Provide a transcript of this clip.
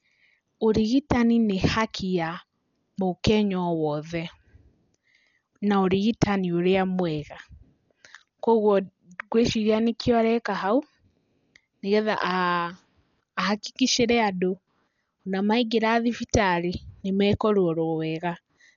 ũrigitani nĩ haki ya mũkenya o wothe, na ũrigitani ũrĩa mwega. Koguo ngwĩciria nĩkĩo areka hau, nĩgetha ahahakicĩre andũ ona maingĩra thibitarĩ nĩmekũrorwo wega,